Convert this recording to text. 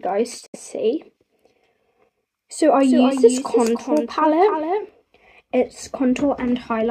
guys to see. So I use this contour palette. It's contour and